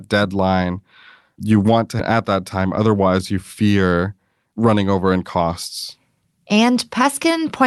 deadline, you want to at that time. Otherwise, you fear running over in costs. And Peskin